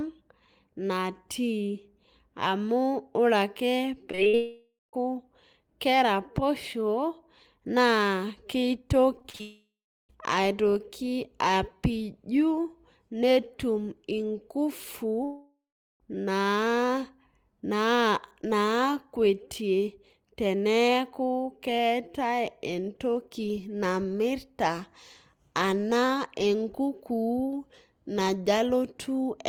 natii amu ore ale peaku keraposho na kitoki apiju netum inkufu nakwetie teneaku keetae entoki namirta anaa enkuku najo alotu